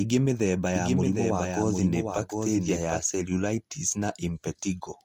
Kaingĩ mithemba ya mũrimũ wa gothi nĩ bacteria ya Cellulitis na Impetigo.